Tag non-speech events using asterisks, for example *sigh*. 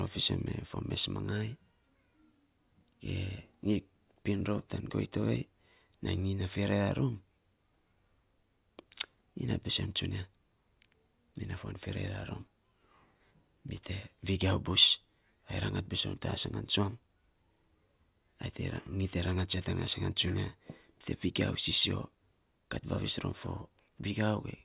rom fiisen men fo mes mangai ge nyi pin rom tan guei tovei, nainy nyi nai ferera rom, *noise* nyi nat busem tsunia. Mina fuan ferera rom. Mi te vegiau bus, ai rangat bus non tan asangan tsuam, ai te, nyi te rangats ya tan asangan tsunia mi te vegiau sisio. Kat vavis rom fo vegiau ge